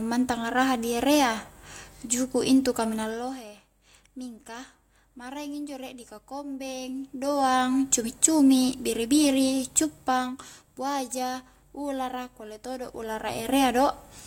mantanga raha di erea juku' intu kaminang lohe mingka maraeng injo riek dikua kombeng, doang, cumi-cumi, biri-biri, cuppang, buaja, ulara kulle todo ulara erea do